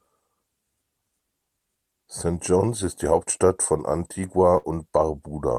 St. John’s ist die Hauptstadt von Antigua und Barbuda.